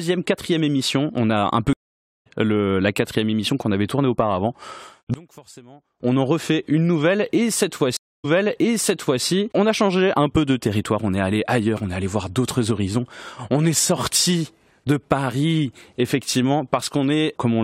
deuxième, quatrième émission. On a un peu la quatrième émission qu'on avait tournée auparavant. Donc forcément, on en refait une nouvelle et cette fois-ci, on a changé un peu de territoire, on est allé ailleurs, on est allé voir d'autres horizons, on est sorti de Paris, effectivement, parce qu'on est, comme on